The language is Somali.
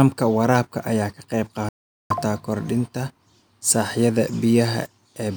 waraabka ayaa ka qaybqaata kordhinta sahayda biyaha ee